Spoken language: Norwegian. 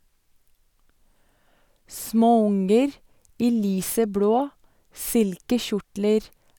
Småunger i lyseblå silkekjortler